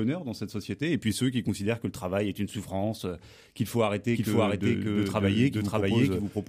bonheur dans cette société, et puis ceux qui considèrent que le travail est une souffrance, qu'il faut arrêter que de, travailler, qui vous proposent